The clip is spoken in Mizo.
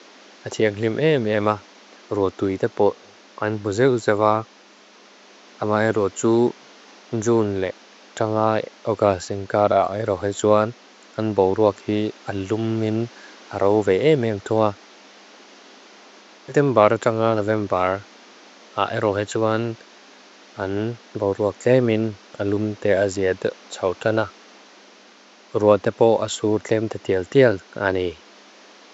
atiang lim eama roa tuita pot. An buzeu zeva amaeroju njunle tanga oga sengkara aerohetuan an boruak hi alum min hara uve eama emtoa. Disembaratanga lavenbar aerohetuan an boruak leemin alum te azied tsautana. Roa tepo asur leem tetiel-tiel ani.